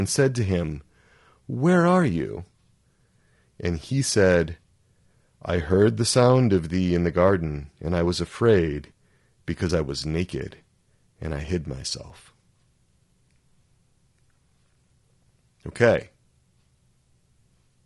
and said to him, Where are you? And he said, I heard the sound of thee in the garden, and I was afraid, because I was naked, and I hid myself. Okay.